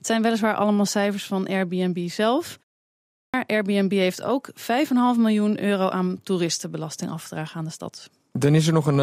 Het zijn weliswaar allemaal cijfers van Airbnb zelf. Maar Airbnb heeft ook 5,5 miljoen euro aan toeristenbelasting afgedragen aan de stad. Dan is er nog een